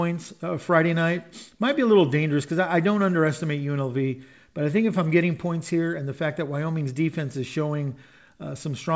points uh, Friday night. Might be a little dangerous because I, I don't underestimate UNLV. But I think if I'm getting points here and the fact that Wyoming's defense is showing uh, some strong